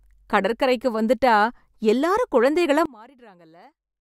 கடற்கரைக்கு வந்துட்டா எல்லாரும் குழந்தைகளா மாறிடுறாங்கல்ல.